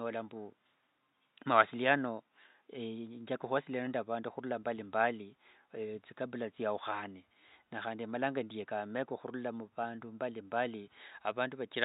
enyola mbu mawasiliano njaka khuasiliana nende vandu khurula mbalimbambali thikabila thiaukhane. Nekhandi malanga ndeka ameko khurula muvandu mbalimbambali avandu vachiranga